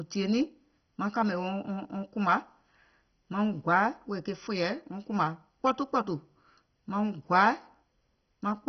tìyè niŋ, maŋ kàmè wɔŋ wɔŋ wɔŋ kùmȧ maŋ wɔŋ gɔ̀àa wèè ke fòìɛ, wɔŋ kùmà kpɔtukpɔ̀tù, maŋ wuŋ gɔaì maŋ